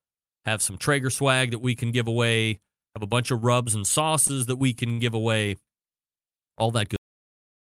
have some Traeger swag that we can give away have a bunch of rubs and sauces that we can give away, all that good